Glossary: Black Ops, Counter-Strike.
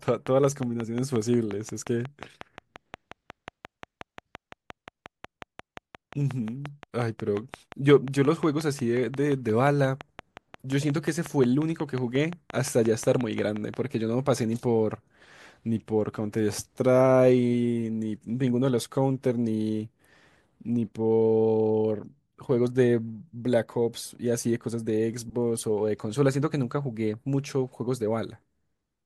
to- todas las combinaciones posibles. Es que. Ujú. Ay, pero yo, yo los juegos así de, de, de bala, yo siento que ese fue el único que jugué hasta ya estar muy grande, porque yo no pasé ni por ni por Counter-Strike, ni ninguno de los Counter, ni, ni por juegos de Black Ops y así de cosas de Xbox o de consola. Siento que nunca jugué mucho juegos de bala.